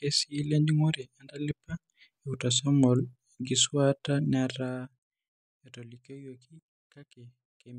irkesii lenjung'ore entalipa eautosomal oenkisuaata netaa etolikioyioki kake